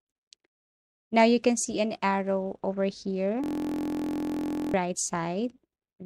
Now you can see an arrow over here right side,